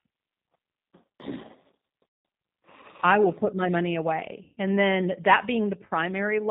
I will put my money away. And then that being the primary